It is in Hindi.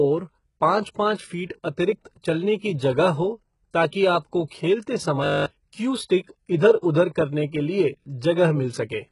ओर पाँच पाँच फीट अतिरिक्त चलने की जगह हो ताकि आपको खेलते समय क्यू स्टिक इधर उधर करने के लिए जगह मिल सके।